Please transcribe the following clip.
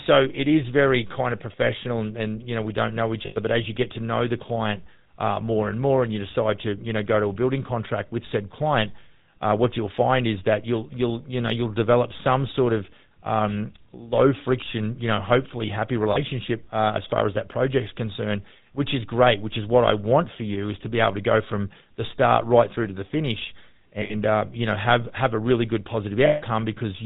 so it is very kind of professional, and, and you know we don't know each But as you get to know the client uh, more and more, and you decide to you know go to a building contract with said client, uh, what you'll find is that you'll you'll you know you'll develop some sort of um, low friction, you know, hopefully happy relationship uh, as far as that project's concerned, which is great, which is what I want for you is to be able to go from the start right through to the finish and uh, you know have have a really good positive outcome because